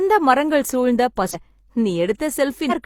மரங்கள் சூழ்ந்த, நீ எடுத்த செல்ஃபி